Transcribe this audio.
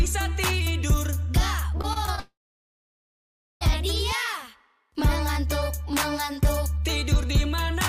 bisa tidur. Gak boleh. punya dia. Mengantuk, mengantuk. Tidur di mana?